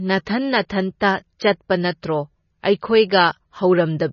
ꯅꯊꯟ ꯅꯊꯟꯇ ꯆꯠꯄ ꯅꯠꯇ꯭ꯔꯣ, ꯑꯩꯈꯣꯏꯒ ꯍꯧꯔꯝꯗꯕꯤꯗ꯫